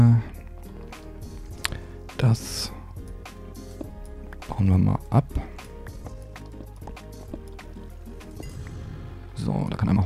Das bauen wir mal ab.